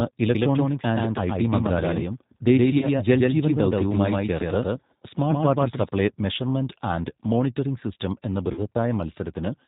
electronics and IT മന്ത്രാലയം, ദേശീയ ജൽ ജീവൻ ദൗത്യവുമായി ചേർത്ത് smart water supply measurement and monitoring system എന്ന ബൃഹത്തായ മത്സരത്തിന്